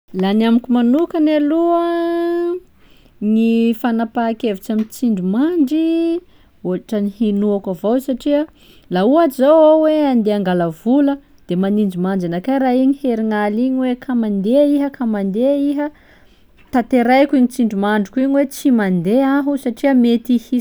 Laha ny amiko manokany aloha, gny fanapahan-kevitsa amin'ny tsindrimandry hôtrany hinoako avao satria laha ohatsy zao hoe andeha hangala vola de maninji-manjy anakay raha igny hoe herinaly igny hoe ka mandeha iha, ka mandeha iha, tanteraiko iny tsindrimandriko igny hoe tsy mandeha aho satria mety